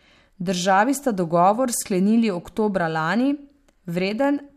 Državi sta dogovor sklenili oktobra lani, vreden